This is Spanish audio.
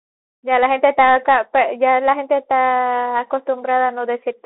Ya la gente está acá- pe- ya la gente está acostumbrada a no decir